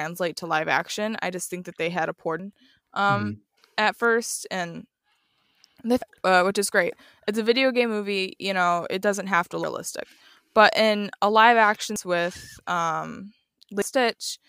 translate to live action. I just think that they had a poor design, um, mm-hmm. at first, and they that, uh, which is great. It's a video game movie, you know, it doesn't have to look realistic but in a live action with um, Lilo Stitch,